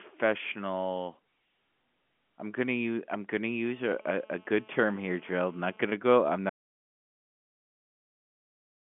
professional I'm gonna use I'm gonna use a, a, a good term here, Drill. Not gonna go I'm not